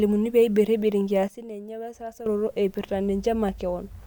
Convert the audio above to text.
irmalimuni peibirribirr inkiasin enye werasaroto eipirta ninye makeon.